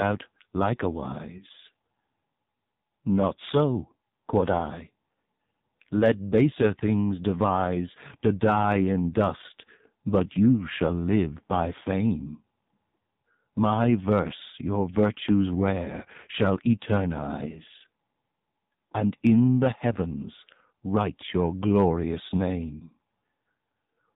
out likewise. Not so, quod I. Let baser things devise to die in dust, but you shall live by fame. My verse your virtues rare shall eternize, and in the heavens write your glorious name.